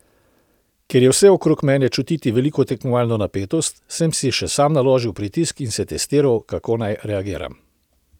Ker je vse okrog mene čutiti veliko tekmovalno napetost, sem si še sam naložil pritisk in se testiral, kako nanj reagiram.